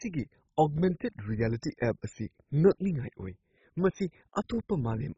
Augmented reality app ꯑꯁꯤ ꯉꯛꯅꯤꯡꯉꯥꯏ ꯑꯣꯏ꯫ ꯃꯁꯤ ꯑꯇꯣꯞꯄ ꯃꯥꯂꯦꯝ